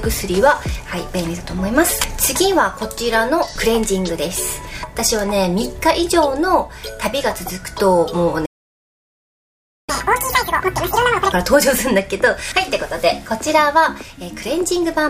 邪薬ははい便利だと思います次はこちらのクレンジングです私はね3日以上の旅が続くともうね大きいサイズを持っていますいろんなものこれから登場するんだけどはいってことでこちらは、えー、クレンジングバ